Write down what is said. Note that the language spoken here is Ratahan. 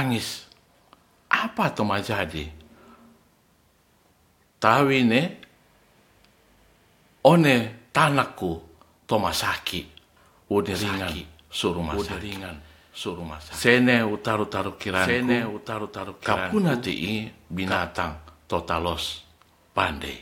tangis apato majadi tawi'ne one tanahku tomasaki woderingan so rumasaki sene we taru-tarukiranku kapuna ti'i binatang totalos pandei.